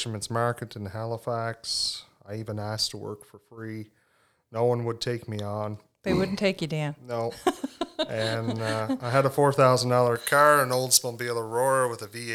Fisherman's Market in Halifax. I even asked to work for free. No one would take me on. They wouldn't take you, Dan. No. and uh, I had a four thousand dollar car, an Oldsmobile Aurora with a V